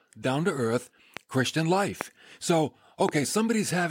down to earth, Christian life. So, okay, somebody's having